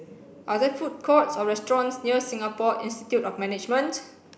are they food courts or restaurants near Singapore Institute of Management